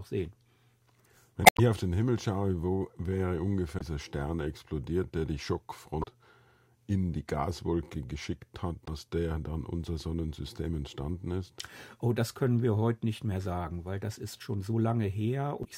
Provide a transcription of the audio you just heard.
sehen. Wenn ich auf den Himmel schaue, wo wäre ungefähr dieser Stern explodiert, der die Schockfront in die Gaswolke geschickt hat, aus der dann unser Sonnensystem entstanden ist? Oh, das können wir heute nicht mehr sagen, weil das ist schon so lange her. ich